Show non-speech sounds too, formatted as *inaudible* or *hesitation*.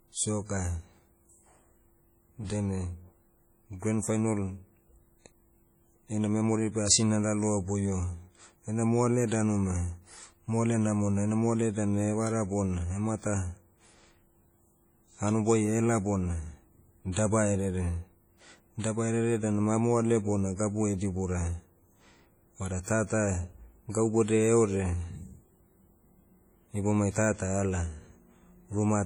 soccer. Dainai, grand final, ena memory beh asi nalaloa boio. Ena moale danu ma, moale namona na moale dan evara bona emata, hanoboi ela bona, daba *hesitation* rere. Daba *hesitation* rere danu ma amoale bona gabu *hesitation* dibura. Vada tata, gau boudia eore, ibomai tata ala, ruma